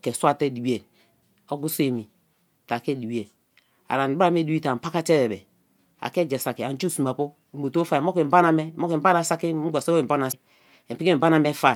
ke suate dii bie, agu so emi te a ke suate dii bie, ara bra me dibi te anie paka te be-e a ke ja sa-ki an ju sme-apu ibo te bo fa-a moku mbana me, moku mbana saki, mem-gba so mbana in piki mbo na me far,